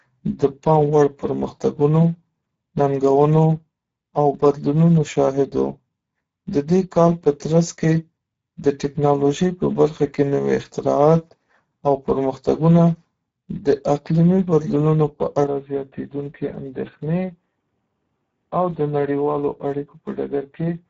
د پام وړ پرمختګونو، ننګونو او بدلونونو شاهد و. د دې کال په ترڅ کې، د ټیکنالوژۍ په برخه کې نوې اختراعات او پرمختګونه، د اقلیمي بدلونونو په اړه زیاتېدونکي اندېښنې، او د نړیوالو اړیکو په ډګر کې